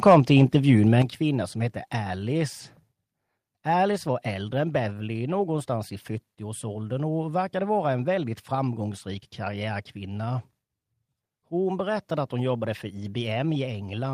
kom till intervjun med en kvinna som hette Alice. Alice var äldre än Beverly, någonstans i 40-årsåldern och verkade vara en väldigt framgångsrik karriärkvinna. Hon berättade att hon jobbade för IBM i England,